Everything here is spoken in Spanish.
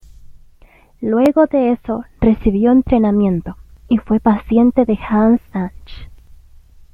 Luego de eso recibió entrenamiento, y fue paciente de Hanns Sachs.